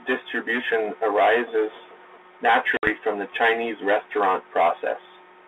distribution arises naturally from the Chinese restaurant process.